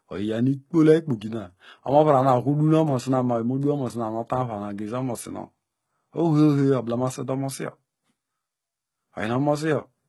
oyi yan ikpola ikpoki na omovrana okuru doo nu omosina ma oyo modu omosina mobanu uvayna gesi omosinow ohoyo ohoyo oblemasete omosiyo oyi nu omosiyo